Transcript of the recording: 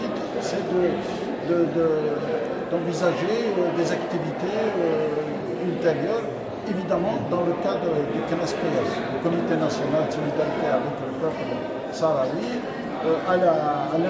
dites, c'est d'envisager de, euh, des activités euh, ultérieures, évidemment dans le cadre du CNSPS, le Comité national de solidarité avec le peuple sahraoui, à